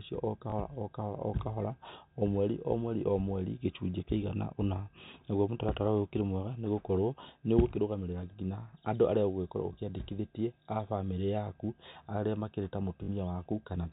macio o kahora o kahora, o kahora o kahora, o mweri o mweri o mweri, gĩcunjĩ kĩigana ũna. Naguo mũtaratara ũyũ ũkĩrĩ mwega tondũ nĩ ũgũkĩrũgamĩrĩra nginya andũ arĩa ũgĩkoragwo ũkĩandĩkithĩtie a bamĩrĩ yaku, arĩa makĩrĩ ta mũtimia waku kana